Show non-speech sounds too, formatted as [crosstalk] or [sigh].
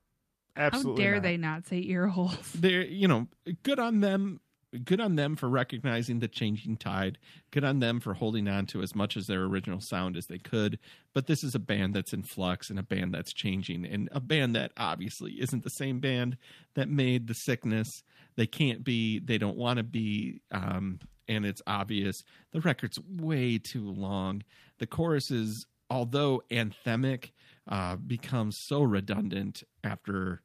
Absolutely. How dare not. they not say ear holes? [laughs] They're, you know, good on them. Good on them for recognizing the changing tide. Good on them for holding on to as much as their original sound as they could. But this is a band that's in flux and a band that's changing and a band that obviously isn't the same band that made The Sickness. They can't be, they don't want to be. Um, and it's obvious. The record's way too long. The choruses although anthemic uh, becomes so redundant after